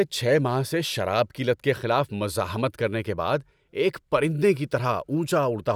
چھ ماہ سے شراب کی لت کے خلاف مزاحمت کرنے کے بعد ایک پرندے کی طرح اونچا اڑتا